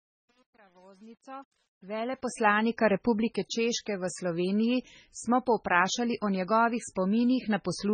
Petra Voznico, veleposlanika Republike Češke v Sloveniji, smo povprašali o njegovih spominih na